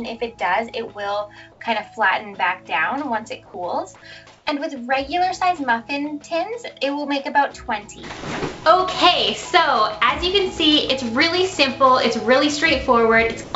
And if it does, it will kind of flatten back down once it cools. And with regular size muffin tins, it will make about 20. Okay, so as you can see, it's really simple, it's really straightforward, it's